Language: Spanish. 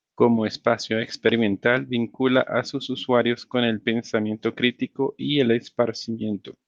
Como espacio experimental, vincula a sus usuarios con el pensamiento crítico y el esparcimiento.